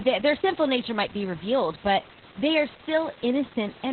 their sinful nature might be revealed, but they are still innocent and